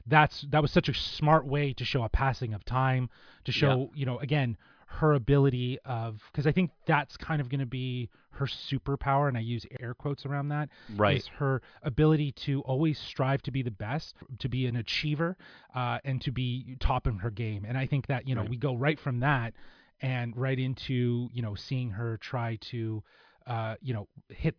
that's that was such a smart way to show a passing of time to show you know again her ability of because I think that's kind of going to be her superpower, and I use air quotes around that. Right, is her ability to always strive to be the best, to be an achiever, uh, and to be top in her game. And I think that you know right. we go right from that and right into you know seeing her try to uh, you know hit